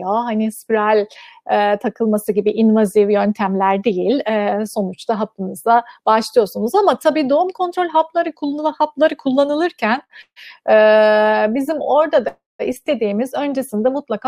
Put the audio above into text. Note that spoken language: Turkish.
Hani spiral e, takılması gibi invaziv yöntemler değil. E, sonuçta hapınıza başlıyorsunuz ama tabii doğum kontrol hapları, kullanı, hapları kullanılırken e, bizim orada da istediğimiz öncesinde mutlaka